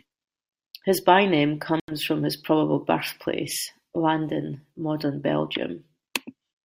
His byname comes from his probable birthplace: Landen, modern Belgium.